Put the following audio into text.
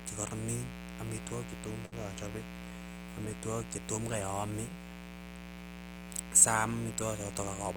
che karaneni, amitwogik chetomkai achape, amitwogik chetomkai aame, saam amitwogik chotok ak